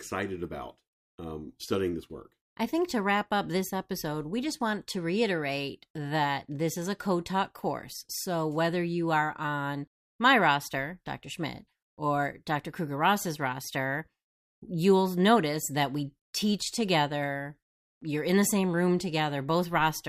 excited about um, studying this work. I think to wrap up this episode, we just want to reiterate that this is a co taught course. So whether you are on my roster, Dr. Schmidt, or Dr. Kruger Ross's roster, you'll notice that we teach together. You're in the same room together, both rosters.